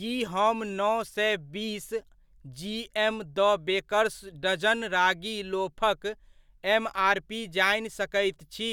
की हम नओ सए बीस G M the Baker's dozen ragi लोफक एमआरपी जानि सकैत छी